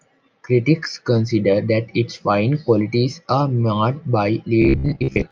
Critics consider that its fine qualities are marred by leaden effects.